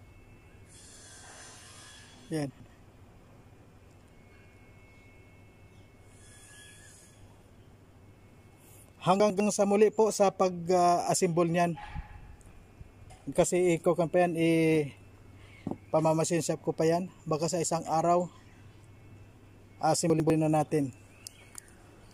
yan hanggang sa muli po sa pag-assemble ah, uh, niyan kasi ikaw kan pa yan i eh, pamamasin shop ko pa yan baka sa isang araw asimbolin ah, na natin